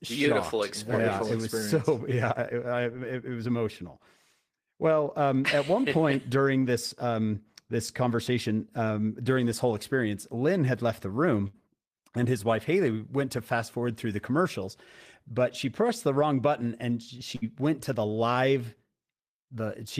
beautiful shocked. experience. Yeah, it was so yeah, it, I, it, it was emotional. Well, um, at one point during this. Um, this conversation um, during this whole experience, Lynn had left the room and his wife Haley went to fast forward through the commercials, but she pressed the wrong button and she went to the live the she